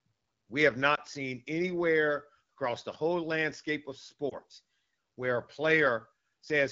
We have not seen anywhere across the whole landscape of sports where a player says,